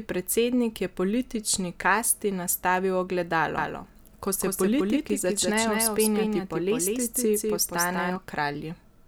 predsednik je politični kasti nastavil ogledalo: "Ko se politiki začnejo vzpenjati po lestvici, postanejo kralji.